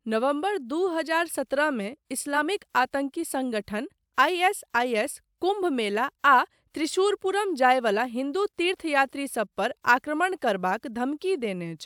नवम्बर दू हजार सत्रहमे इस्लामिक आतंकी सङ्गठन आइ.एस.आइ.एस. कुम्भ मेला आ त्रिशुरपूरम जाय वला हिन्दू तीर्थयात्री सभ पर आक्रमण करबाक धमकी देने